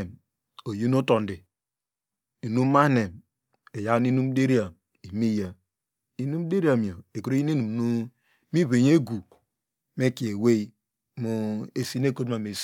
ojin utondi inumahine iyaw nu inundima uyea inumdenam ikri yin inim nu mivenye egu mekrw awey nu esisen ekotumannah esi